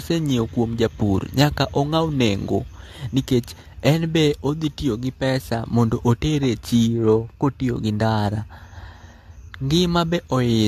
mosenyiewo kuom japur, nyaka ong'aw nengo. Nikech en be odhi tiyo gi pesa modno oter e chiro kotiyo gi ndara. Ngima be oidho,